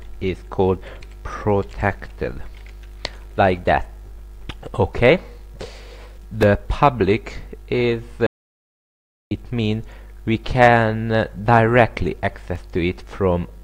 is called protected like that okay the public is uh, it means we can directly access to it from